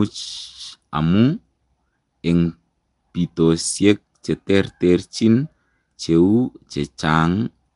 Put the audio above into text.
amuu eng pitosiek cheterterchiin cheuu chechaang